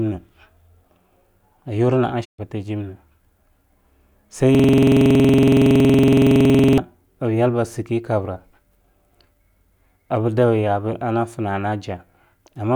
ayurna'ashibata ajimne sai nyinabyalba shi kabra abdawiya'a ana fanaja ama